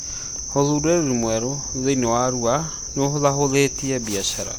ũthundũri mwerũ thĩinĩ wa Arua nĩũhũthahũthĩtie biacara